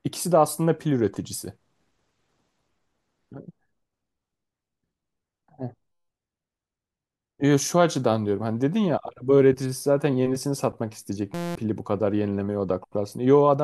İkisi de aslında pil üreticisi. Heh. Ee, şu açıdan diyorum. Hani dedin ya araba üreticisi zaten yenisini satmak isteyecek. pili bu kadar yenilemeye odaklansın? Yo adam